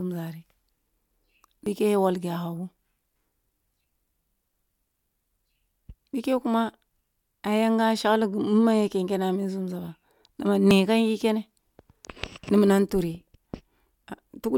zummza ri na bikeh ya wolgya wun. Bikeh kuma a yang shagli ni man ya ken kene a mi zumza ba na ma ningyi kam ki kene ni minan turi